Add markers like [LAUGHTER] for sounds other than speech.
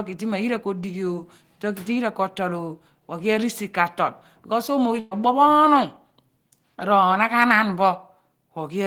on ke di yira kodeghi oro duon [NOISE] ku ali yira ko tol ooh ku oghiarisugh ka tol oomo pho uli obophom ro onaghanam pho ku oghia